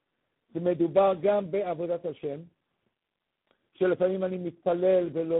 זה מדובר גם בעבודת השם, שלפעמים אני מתפלל